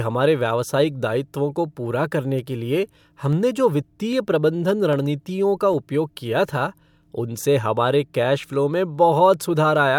हमारे व्यावसायिक दायित्वों को पूरा करने के लिए हमने जो वित्तीय प्रबंधन रणनीतियों का उपयोग किया था उनसे हमारे कैश फ़्लो में बहुत सुधार आया